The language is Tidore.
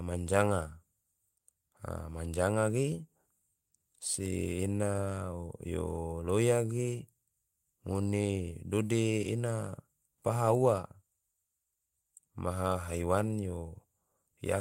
manjanga, a manjanga ge se ena yo loya ge, ngone dode ena paha ua. maha haiwan yo